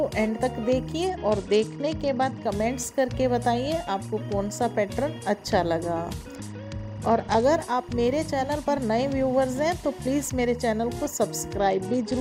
को एंड तक देखिए और देखने के बाद कमेंट्स करके बताइए आपको कौन सा पैटर्न अच्छा लगा और अगर आप मेरे चैनल पर नए व्यूवर्स हैं तो प्लीज़ मेरे चैनल को सब्सक्राइब भी